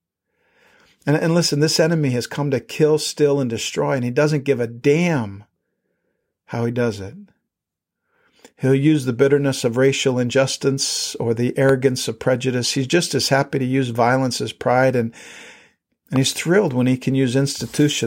And, and listen, this enemy has come to kill, steal, and destroy, and he doesn't give a damn how he does it. He'll use the bitterness of racial injustice or the arrogance of prejudice. He's just as happy to use violence as pride and and he's thrilled when he can use institutions